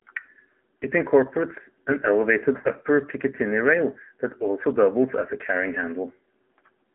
It incorporates an elevated upper Picatinny rail that also doubles as a carrying handle.